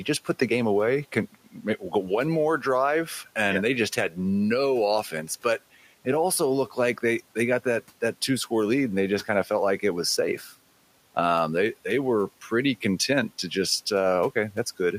just put the game away? Can we'll go one more drive? And yeah. they just had no offense. But it also looked like they they got that that two score lead, and they just kind of felt like it was safe. Um, they they were pretty content to just uh, okay, that's good.